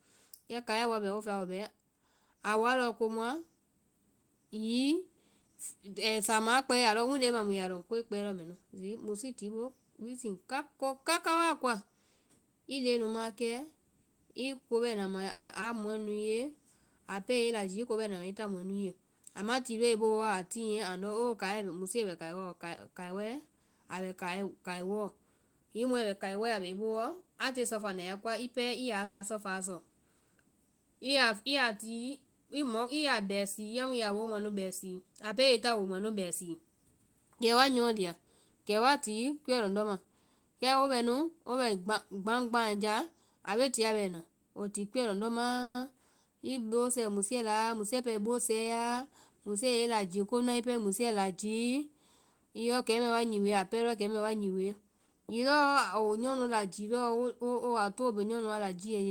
kɛ kaiɛ bɔɔ bɛ wo fɛa wo bɛ, a woa lɔɔ komuãa hiŋi samaã kpɛe a lɔ wundee ma mu ya lɔŋ koe kpɛɛ lɔɔ mɛ nu. ko káká waa koa, i leŋɛ nu maãkɛ, i ko bɛna ma aa mɔɛ ye, a pɛɛ a yɛ i lajii i ko bɛna ma ya mɔɛ nu ye. Ama ti lɔɔ i booɔ a tiɛ andɔ oo musuɛ bɛ kaiwɔɔ, a bɛ kaiwɔɔ, hiŋi mɔɛ bɛ kaiwɔɔ a bɛ i booɔ, a tie sɔfana ya koa i pɛɛ i yaa sɔfaa sɔ, i ya bɛɛsii amu i ya woomɔɛ nu bɛɛsii, a pɛɛ yɛ i woomɔɛ nu bɛɛsii, kɛ woa nyɔɔ lia, kɛ woa tii kuɛ lɔndɔ́ ma. kɛ wo bɛ nu wo bɛ gbaŋgbaŋɛ ya a bee tia bɛna, wo ti kuɛ lɔndɔ́ maã, i boosɛɛ musuɛ laa, musuɛ pɛɛ i boosɛɛ i yaa, musuɛ yɛ i lajii konu la i pɛɛ i musuɛ lajii, i yɔ kɛmɛɛ wa nyi woe, a pɛɛ lɔ kɛmɛɛ wa nyi woe, hiŋi lɔɔ wo nyɔɔ nu lajii lɔɔ woa too bee nyɔɔ nu a lajiiɛ